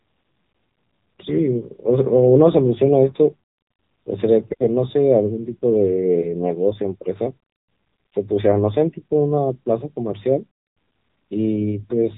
Sí, o, sea, o una solución a esto pues, sería que, no sé, algún tipo de negocio, empresa, se pusiera, no sé, en tipo una plaza comercial y pues